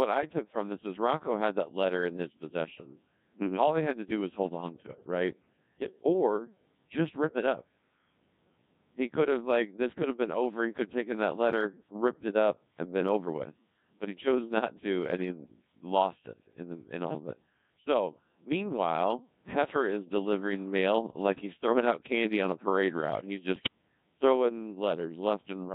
what I took from this is Rocko had that letter in his possession. Mm-hmm. All he had to do was hold on to it, right? Yep. Or just rip it up. He could have like this could have been over. He could have taken that letter, ripped it up, and been over with. But he chose not to, and he lost it in the in all yep. of it. So meanwhile, Heffer is delivering mail like he's throwing out candy on a parade route. He's just throwing letters left and